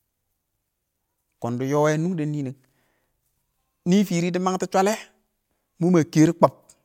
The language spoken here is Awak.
kɔn dɪ yɔ wɛ kəng nʊngdɛn nɪnɛn, nɪ fɪrɪ dɪ məng tɔ shwəlɛ, mɔ mə kɛrɔ kɔb,